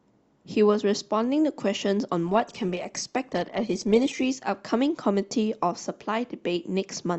he was responding the questions on what can be expected at his ministry's upcoming Committee of Supply debate next month